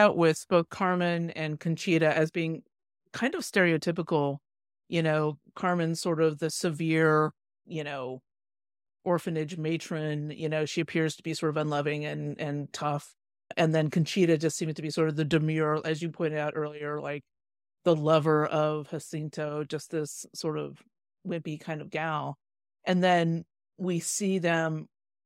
out with both Carmen and Conchita as being kind of stereotypical. You know, Carmen sort of the severe, you know, orphanage matron. You know, she appears to be sort of unloving and and tough. And then Conchita just seems to be sort of the demure, as you pointed out earlier, like the lover of Jacinto, just this sort of wimpy kind of gal. And then we see them,